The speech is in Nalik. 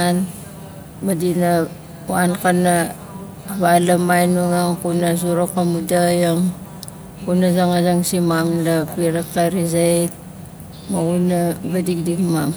wan ma dina wan kana a val kuna zuruk amu daxaing kuna zangazing zimam la mo xuna vadikdiking mam